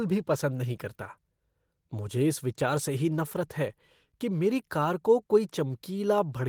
भी पसंद नहीं करता। मुझे इस विचार से ही नफ़रत है कि मेरी कार को कोई चमकीला